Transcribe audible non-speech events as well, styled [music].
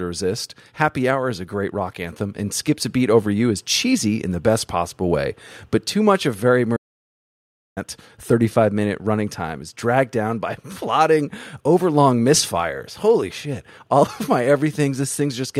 to resist. Happy Hour is a great rock anthem, and Skips a Beat Over You is cheesy in the best possible way. But too much of Very emergency 35 minute running time is dragged down by [laughs] plotting overlong misfires. Holy shit. All of my everything's, this thing's just